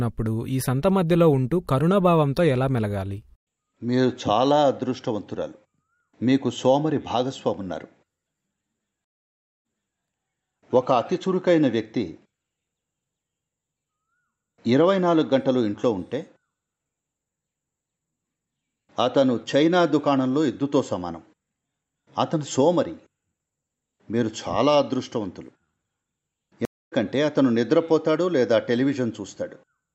ఈ సంత మధ్యలో ఉంటూ కరుణాభావంతో ఎలా మెలగాలి మీరు చాలా అదృష్టవంతురాలు మీకు సోమరి భాగస్వామున్నారు ఒక అతి చురుకైన వ్యక్తి ఇరవై నాలుగు గంటలు ఇంట్లో ఉంటే అతను చైనా దుకాణంలో ఎద్దుతో సమానం అతను సోమరి మీరు చాలా అదృష్టవంతులు ఎందుకంటే అతను నిద్రపోతాడు లేదా టెలివిజన్ చూస్తాడు